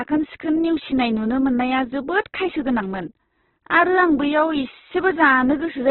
साखोन सिखोन नेवसिनाय नुनो मोननाया जोबोद खायसो गोनांमोन आरो आं बैयाव इसेबो जानो गोसो